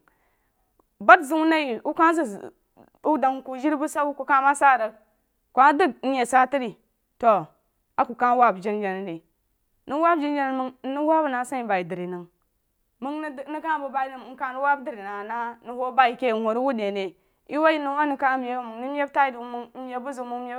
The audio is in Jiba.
ban zeun nai wou ka zəg wou dəg ku jiri busha ku kah ma sa rig ku ma dəg nye sa tri to a ku kah buob janajana rig nəg wob janajana məng mrig wob dri məg hahi na nah wu baí ke mwu rig wan a ne re yi woi nou a nag ka rig meb məg nəg meb tai nou nmeb buzeun məng nmed